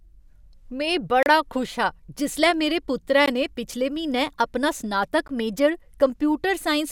में बड़ा खुश हा जिसलै मेरे पुत्तरै ने पिछले म्हीनै अपना स्नातक मेजर कंप्यूटर साइंस